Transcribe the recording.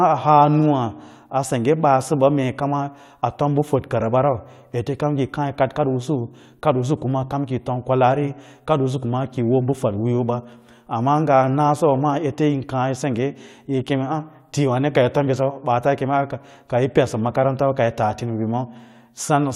a haa nuwà a sengga bəəsəɓa mee kanwa na tom ba tadkora ba rau ete kam kiyi kaskad kad usu kad’usu kuma kam kiyi tom kwalaari kadiusu kuma kiyi wo bafadwii yoba amma nga nasowa maa ete yin kaâ a haa nwud a sengge bəəsaba mee kam a tom ba tədkərə ba rau ete kam kiyi kaa kad kad’usu kadi’usu kuma kam kiyi tom kwalaari yoɓa amma nga nasowa maa ete yir kaǎ yi segge yi kem a thyane ka yi tom bisau ɓaata kema aa kayi pedsa makaranta wa ka yi raa thinima bimau